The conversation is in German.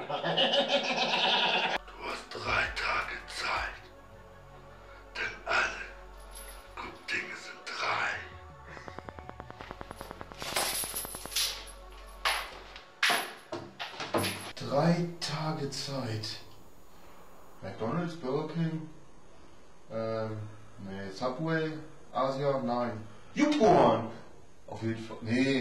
drei Tage Zeit. McDonalds, Burger King, ähm, nee, Subway, Asia, nein. YouPorn! Auf jeden Fall, nee,